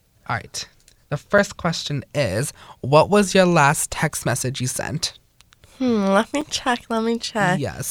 All right. The first question is What was your last text message you sent? Hmm, let me check. Let me check. Yes.